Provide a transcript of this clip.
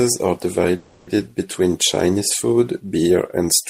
are divided between Chinese food, beer and